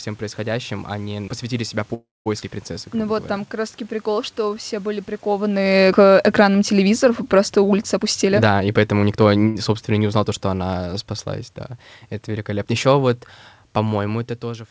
всем происходящим, а не посвятили себя поиском этой принцессы. Ну вот, там как раз таки прикол, что все были прикованы к экранам телевизоров, и просто улицы опустили. Да, и поэтому никто, собственно, не узнал то, что она спаслась, да. Это великолепно. Еще вот по-моему, это тоже